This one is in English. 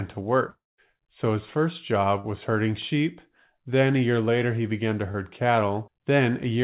to work. So his first job was herding sheep. Then a year later, he began to herd cattle. Then, a year